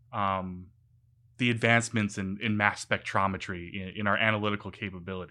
um, the advancements in, in mass spectrometry in, in our analytical capabilities.